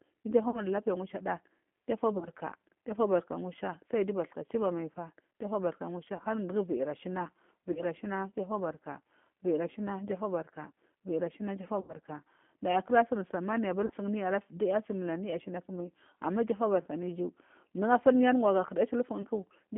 Iju wamur lapiya mushada iyufobarka ijufobarka sai du bathuka chuba mafia ijufobarka musha ndugu viri shina krishina ijufobarka viri shma ijuforbarka virishina ijufobarka naya kura sun samani abura sunsa mulanuya ashina kumai ama ijafobarka shina mdugu foriyi arkwa ga huryu ashili fungku